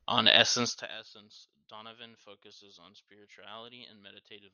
On "Essence to Essence", Donovan focuses on spirituality and meditative